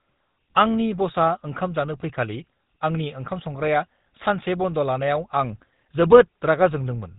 आंनि बसआ ओंखाम जानो फैखालि आंनि ओंखाम-संग्राया सानसे बन्द लानायाव आं जोबोद रागा जोंदोंमोन।